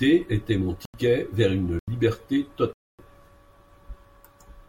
était mon ticket vers une liberté totale.